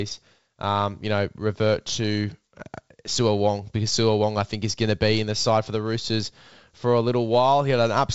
um, you know, revert to uh, Sua Wong because Sua Wong I think is going to be in the side for the Roosters for a little while. He had an